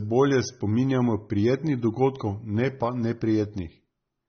bolje spominjamo prijetnih dogodkov, ne pa neprijetnih.